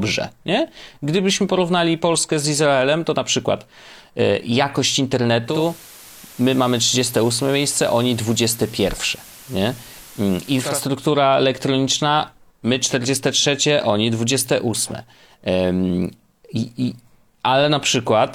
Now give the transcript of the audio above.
dobrze. Nie? Gdybyśmy porównali Polskę z Izraelem, to na przykład e, jakość internetu, my mamy 38 miejsce, oni 21. Nie? Mm, infrastruktura elektroniczna, my 43, oni 28. I, i, ale na przykład,